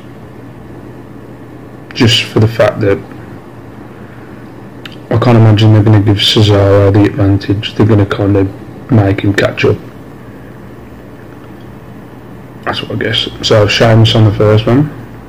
Just for the fact that I can't imagine they're going to give Cesaro the advantage. They're going to kind of make him catch up. That's what I guess. So Sheamus on the first one.